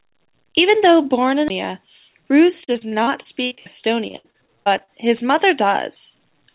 Even though born in Estonia, Roos does not speak Estonian, but his mother does.